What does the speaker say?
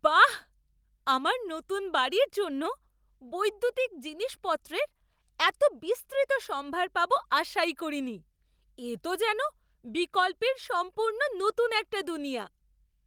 বাহ, আমার নতুন বাড়ির জন্য বৈদ্যুতিক জিনিসপত্রের এত বিস্তৃত সম্ভার পাবো আশাই করিনি, এ তো যেন বিকল্পের সম্পূর্ণ নতুন একটা দুনিয়া!